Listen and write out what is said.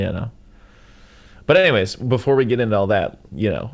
You know. But anyways, before we get into all that, you know,